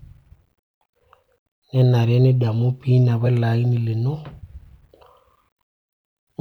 nenare nidamu pin apa ilo aini lino